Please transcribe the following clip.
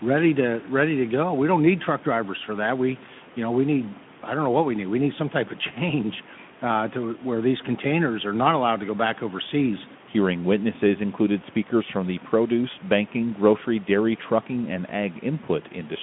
ready to ready to go. We don't need truck drivers for that. We you know we need I don't know what we need. We need some type of change uh, to where these containers are not allowed to go back overseas. Hearing witnesses included speakers from the produce, banking, grocery, dairy, trucking, and ag input industries.